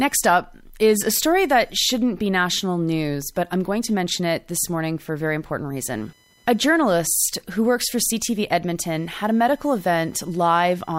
Next up is a story that shouldn't be national news, but I'm going to mention it this morning for a very important reason. A journalist who works for CTV Edmonton had a medical event live on